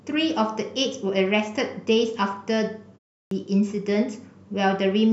three of the eight were arrested days after the incident while the